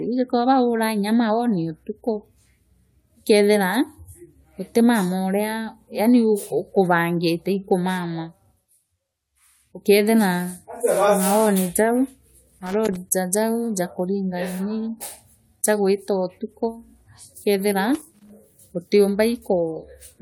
nwiji kwibo bauraa nyaa maoni utuku ukethira utimama una yaani u ukubangite ii kumama ukethira maonii jau malori ja jau jakuringa ninii jagwitootuku ukethira utiumba ii kuumama